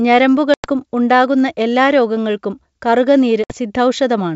ഞരമ്പുകൾക്കും ഉണ്ടാകുന്ന എല്ലാ രോഗങ്ങൾക്കും കറുകനീര് സിദ്ധൗഷധമാണ്